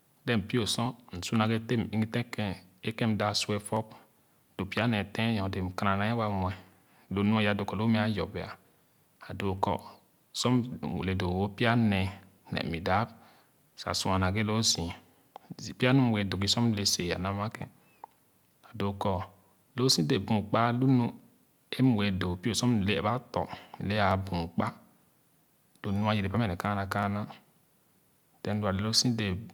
Then pio su m su naghe teh m aghe teh ken e ken m dap su etɔp pya nee ten nyo dee m kaana nee wa muɛ lo nu aya doo ne kɔ loo mɛ ayorbia adoo kɔ sor mle doowo pya nee m idaa sa sua naghe loo zü pya nu m wɛɛ doo gih sor mle see a na ma ken doo pie sor m le aba tɔ m le aa buun kpa lo nɛa yere ba mɛ kaana kaana then lo a le loo so dee